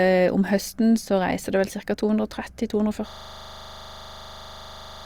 Om høsten så reiser det vel cirka to hundre og tretti to hundre og førti